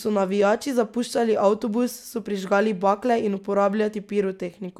so navijači zapuščali avtobus, so prižgali bakle in uporabljati pirotehniko.